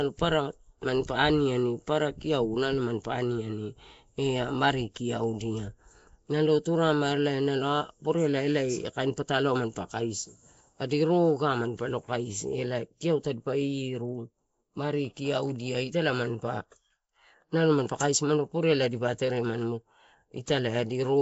nampara mampa aniani, para kiaodia nanpa aniani, ia mari kiaodia. Nalo turarema nalo purela elae la kain pataloai mampa kaisi, adi rogai mani polo kaisi elai kio tadipa iru, mari kiodia, itela mampa. Nalo man pakaisi nam purela dipa teremani italae adi